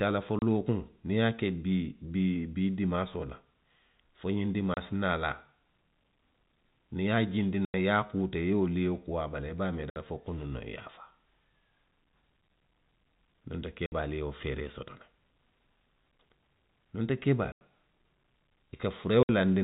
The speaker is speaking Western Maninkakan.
taa la folookuw, niŋ i ye a ke bii, bii, bii dimaasoo la, fo ňiŋ dimaasi naa la, niŋ i ye a jindi naŋ, i ye a kuu teŋ, i ye wo lio bo a bala, i be a miira la fo kunuŋ noŋ i ye a faa. Nuŋ keebaalu ye wo feeree soto, nuŋ to keebaalu. i ka furewoo laandi